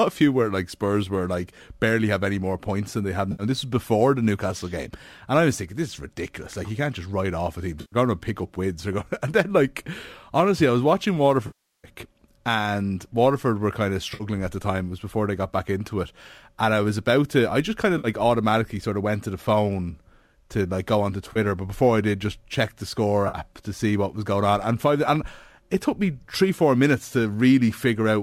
a few where like Spurs were like barely have any more points than they have now. And this was before the Newcastle game, and I was thinking this is ridiculous. Like you can't just write off a team. They're going to pick up wins. They're going and then like honestly, I was watching Waterford Limerick. And Waterford were kind of struggling at the time. It was before they got back into it. And I was about to, I just kind of like automatically sort of went to the phone to like go onto Twitter, but before I did, just check the score app to see what was going on, and find and it took me three four minutes to really figure out